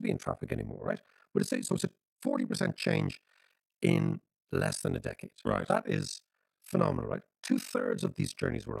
be in traffic anymore, right? But it's a, so it's a 40% change in less than a decade. Right. That is phenomenal, right? Two thirds of these journeys were